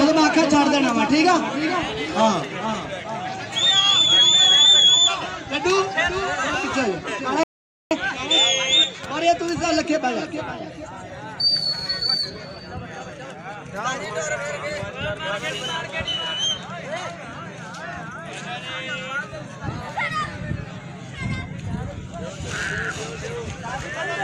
मैं आखा छाड़ देना वा ठीक है हाँ, हाँ। तू इस लखे पा